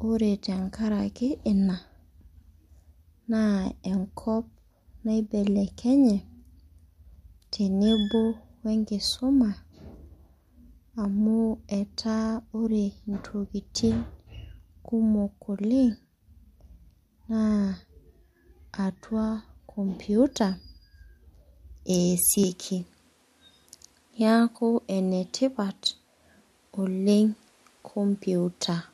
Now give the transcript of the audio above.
Ore tenkaraki ina, naa enkop naibelekenye, tenebo wenkisuma, amu etaa ore intokiting kumok oleng, naa atua computer eesieki. Niaku enetipat oleng computer.